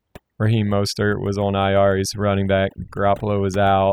Raheem Mostert was on IR. He's running back. Garoppolo was out.